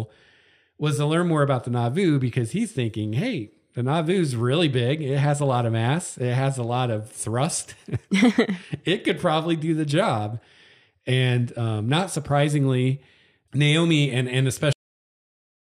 was to learn more about the nauvoo because he's thinking hey the Nauvoo is really big. It has a lot of mass. It has a lot of thrust. it could probably do the job. And um, not surprisingly, Naomi and and especially uh,